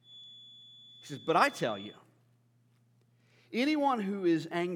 He says, But I tell you, anyone who is